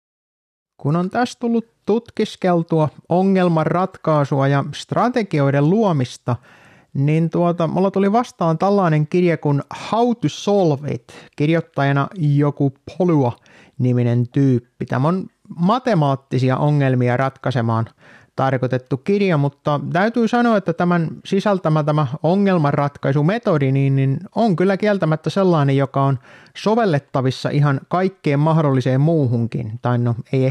Kun on tässä tullut tutkiskeltua ongelman ratkaisua ja strategioiden luomista, niin tuota, mulla tuli vastaan tällainen kirja kuin How to Solve It, kirjoittajana joku Polua niminen tyyppi. Tämä on matemaattisia ongelmia ratkaisemaan – tarkoitettu kirja, mutta täytyy sanoa, että tämän sisältämä tämä ongelmanratkaisumetodi niin, niin on kyllä kieltämättä sellainen, joka on sovellettavissa ihan kaikkeen mahdolliseen muuhunkin, tai no ei